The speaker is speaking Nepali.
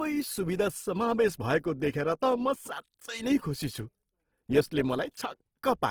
सुविधा समावेश भएको देखेर त म साँच्चै नै खुसी छु। यसले मलाई छक्क